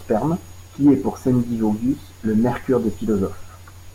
'sperme' qui est pour Sendivogius le 'mercure des philosophes'.